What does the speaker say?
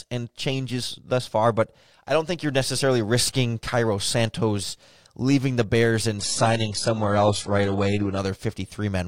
and changes thus far, but I don't think you're necessarily risking Cairo Santos leaving the Bears and signing somewhere else right away to another 53 man